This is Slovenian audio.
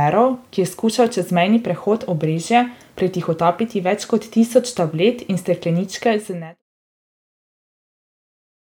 Belberov, ki je skušal čez mejni prehod Obrežje pretihotapiti več kot tisoč tablet in stekleničke z nedovoljenimi snovmi v športu.